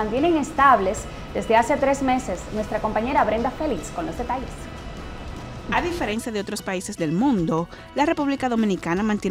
mantienen estables desde hace tres meses. Nuestra compañera Brenda Félix con los detalles. A diferencia de otros países del mundo, la República Dominicana mantiene